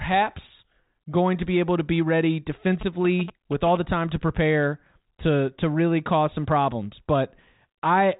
perhaps going to be able to be ready defensively with all the time to prepare to to really cause some problems. But I